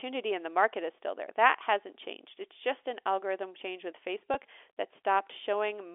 opportunity in the market is still there. That hasn't changed. It's just an algorithm change with Facebook that stopped showing